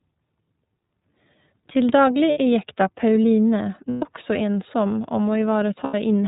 Til daglig er jekta "Pauline" nokså ensom om å ivareta